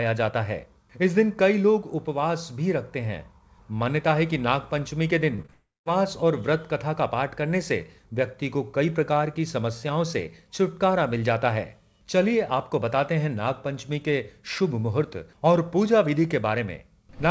जाता है इस दिन कई लोग उपवास भी रखते हैं मान्यता है कि नाग पंचमी के दिन उपवास और व्रत कथा का पाठ करने से व्यक्ति को कई प्रकार की समस्याओं से छुटकारा मिल जाता है चलिए आपको बताते हैं नाग पंचमी के शुभ मुहूर्त और पूजा विधि के बारे में